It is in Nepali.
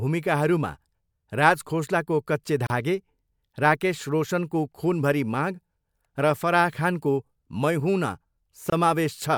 भूमिकाहरूमा राज खोसलाको कच्चे धागे, राकेश रोशनको खून भरी मांग र फराह खानको मै हूं ना समावेश छ।